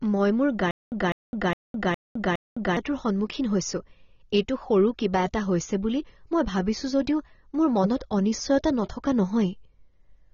মই মোৰ গাড়ীৰ সমস্যাটোৰ সন্মুখীন হৈছোঁ। এইটো সৰু কিবা এটা হৈছে বুলি মই ভাবিছোঁ যদিও মোৰ মনত অনিশ্চয়তা নথকা নহয়।